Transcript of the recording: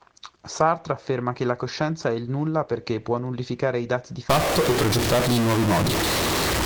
Sartre afferma che "la coscienza è il nulla" perché può nullificare i dati di fatto e progettarli in nuovi modi.